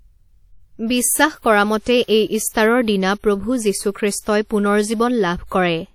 বিশ্বাস কৰা মতে এই ইষ্টাৰৰ দিনা প্ৰভু যীশু খ্ৰীষ্টই পুনৰ্জীৱন লাভ কৰে।